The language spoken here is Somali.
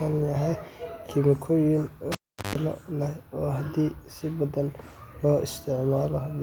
yahay kiimikooyin waxyeello leh oo haddii si badan loo isticmaalo